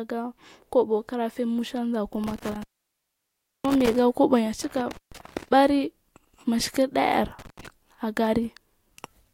kiraga kobo kira far mushanda ku kobo yacika ɓari misirɗ ar agari